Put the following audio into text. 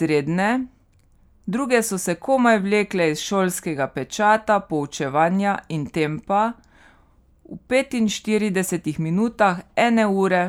izredne, druge so se komaj vlekle iz šolskega pečata poučevanja in tempa, v petinštiridesetih minutah ene ure